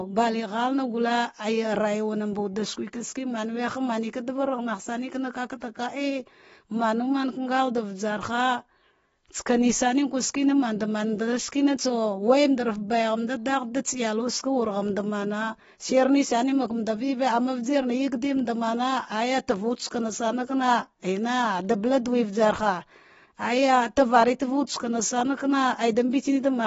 baila ghalna gale il rayuwa na mba da uka sven glang gule araluwena mowede suke shirei maneka davarghnare sare kakada ka ie mamman ka ngal da ujarha tsare manai de man to wandraf bu zh mand tsa iyawa skawar gharadagh da tsa elwai, skan wargh mand maza shir makmand ulva, ujirne zadimanda mana aliyatau sakan sama ena da baldiwe ujarha eya tavari tavawur shikene sane kana idambe tsen nawaite